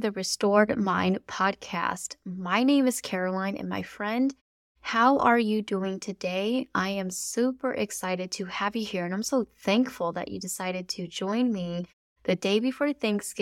the Restored Mind podcast. My name is Caroline and my friend, how are you doing today? I am super excited to have you here and I'm so thankful that you decided to join me the day before Thanksgiving